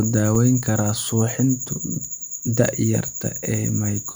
daweyn karaa suuxdinta da'yarta ee